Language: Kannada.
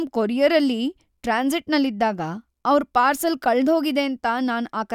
ಕೊರಿಯರಲ್ಲಿ ಟ್ರಾನ್ಸಿಟ್‌ನಲ್ಲಿದ್ದಾಗ ಅವ್ರ್ ಪಾರ್ಸೆಲ್ ಕಳ್ದ್‌ಹೋಗಿದೇಂತ ನಾನ್‌ ಆ